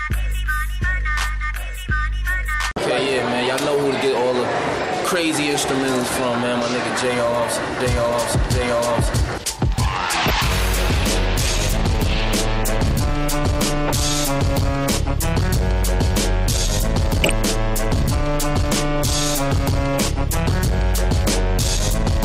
Easy instrumentals from, man, my nigga J Offs, J Offs, J Offs.